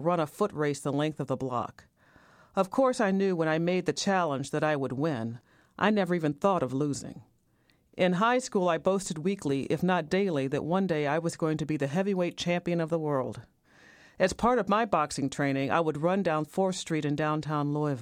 run a foot race the length of the block. Of course, I knew when I made the challenge that I would win. I never even thought of losing. In high school, I boasted weekly, if not daily, that one day I was going to be the heavyweight champion of the world. As part of my boxing training, I would run down 4th Street in downtown Louisville,